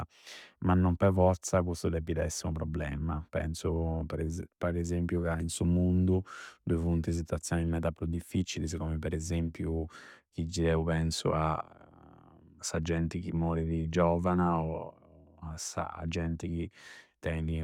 ma non po froza cussu d'eppi d'essi u probelma. Penzu par ese, par esempiu ca in su mundu dui funti situazioni meda pru difficllisi, come per esempiu chi geu penzu a sa genti chi moridi giovana o a sa genti chi teidi